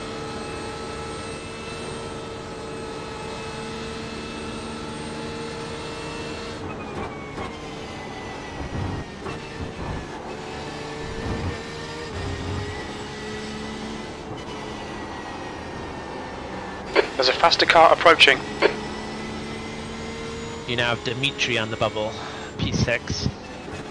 There's a faster car approaching. You now have Dimitri on the bubble. P6.